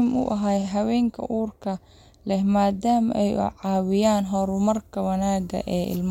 u ah haweenka uurka leh maadaama uu ka caawinayo horumarka wanaagsan ee ilmaha.